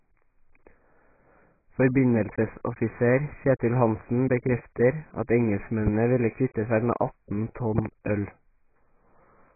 Forbindelsesoffiser Kjetil Hanssen bekrefter at engelskmennene ville kvitte seg med 18 tonn øl.